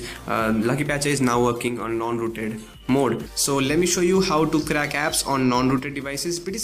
uh, lucky patcher is now working on non-rooted mode so let me show you how to crack apps on non-rooted devices pretty